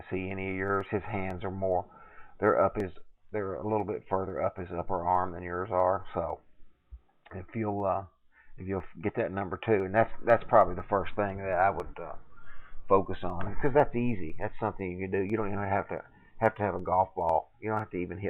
see any of yours. His hands are more they're up his they're a little bit further up his upper arm than yours are. So if you'll uh, if you'll get that number two, and that's that's probably the first thing that I would uh, focus on because that's easy. That's something you can do. You don't even have to have to have a golf ball. You don't have to even hit